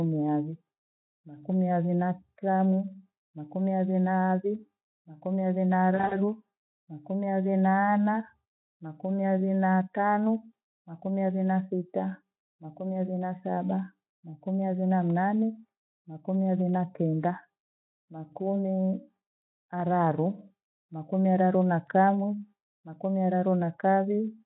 makumi avi. Makumi avi na kamwe, kumi avi na avi, makumi avi na nararu, makumi avi na naana, makumi avi na tanu, makumi avi na sita, makumi avi na saba, makumi avi na mnane, makumi avi na kenda, makumi araru. Makumi araru na kamwe, makumi araru na kavi,